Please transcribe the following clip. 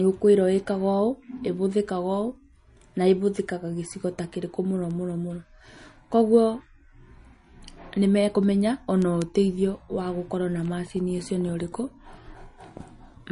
nĩũkwĩrwo ĩkaga ũũ, ĩhũthĩkaga ũũ, na ĩhũthĩkaga gĩcigo ta kĩrĩkũ mũno mũno. Kogwo nĩ mekũmenya ona ũteithio wa gukorwo na macini icio nĩũrĩkũ,